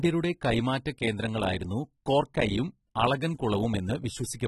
പാണ്ട്യരുടെ കൈമാറ്റ കേന്ദ്രങ്ങളായിരുന്നു കോർക്കൈയും അളഗൻകുളവും എന്ന് വിശ്വസിക്കപ്പെടുന്നു.